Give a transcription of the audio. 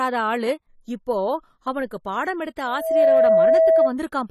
வராத ஆளு. இப்போ அவனுக்கு பாடம் எடுத்த ஆசிரியரோட மரணத்திற்கு வந்திருக்கான்